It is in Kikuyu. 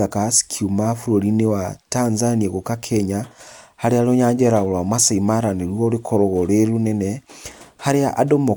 gĩthaka cikiuma bũrũri-inĩ wa Tanzania gũũka Kenya, harĩa rũnyanjara rwa Maasai Mara nĩ ruo rũkoragwo rwĩ rũnene, harĩa andũ